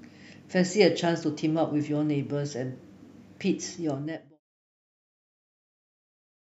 fancy a chance to team up with your neighbours and pits your netball skills against resident from the next block